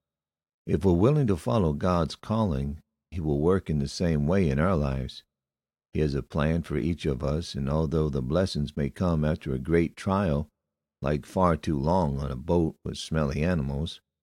If we're willing to follow God's calling, He will work in the same way in our lives. He has a plan for each of us, and although the blessings may come after a great trial, like far too long on a boat with smelly animals,